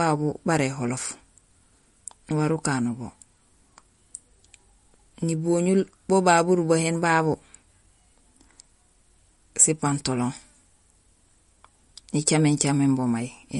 babu bara éholoof, nuwaar ukano bo, niboñul bo babu burubahéén babu; sipantelon, nicaméén caméén bo may